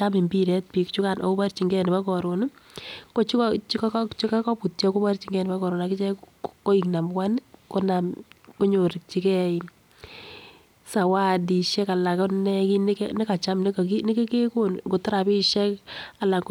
imbiret bik chukan koborchingee nebo korun nii ko cheko chekokobutyo koborchingee nebo korun akichek koik numbuan nii konan konyorchigee zawadishek anan konee nekacham nekekonu koto rabishek anan